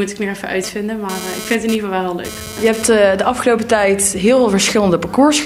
moet ik meer even uitvinden. Maar eh, ik vind het in ieder geval wel leuk. Je hebt eh, de afgelopen tijd heel veel verschillende parcours